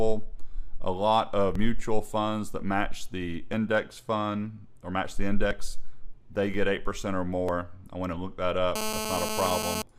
A lot of mutual funds that match the index fund or match the index, they get 8% or more. I want to look that up. That's not a problem.